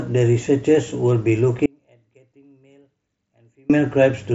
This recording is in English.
the researchers will be looking female crabs to